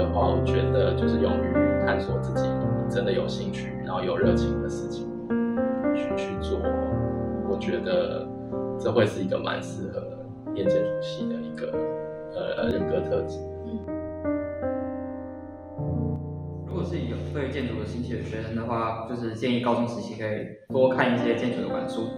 话，我觉得就是勇于探索自己真的有兴趣，然后有热情的事情去去做。我觉得这会是一个蛮适合练建筑系的一个呃人格特质。嗯。如果是有对建筑有兴趣的学生的话，就是建议高中时期可以多看一些建筑的管书，